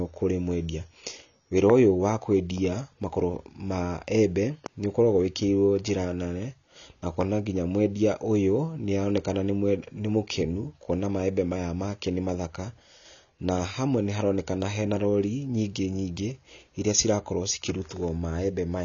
kũrĩ mwendia. Wĩra ũyũ wa kwendia makoro maembe nĩũkoragwo wĩkĩrĩirwo njĩra nene na kuona nginya mwendia ũyũ nĩaronekana nĩ mũkenu, kuona maembe maya make nĩ mathaka, na hamwe nĩharonekana hena rori nyingĩ nyingĩ iria cirakorwo cikĩrutwo maembe